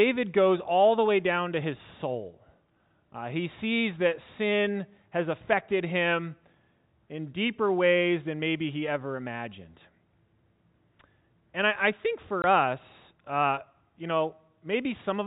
David goes all the way down to his soul. Uh, he sees that sin has affected him in deeper ways than maybe he ever imagined. And I, I think for us, uh, you know, maybe some of